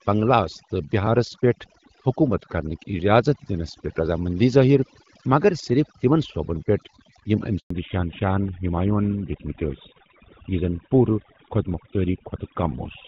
بنگالس تہٕ بِہارس پیٹھ حکوٗمت کرنٕکۍ اجازت دِنس پیٹھ رضامندی ظٲہر، مگر صرف تِمن صوٗبن پیٹھ یِم أمۍ سٕنٛدِ شہنشاہن ہمایوں ہن دِتِۍ مٕتۍ ٲسۍ ،یہِ زن پورٕٕ خوۄدموختٲری كھوتہٕ كم اوس۔